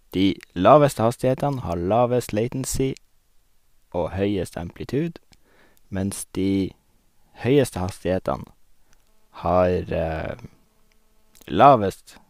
de laveste hastighetene har lavest latency og høyest amplitude, mens de høyeste hastighetene har lavest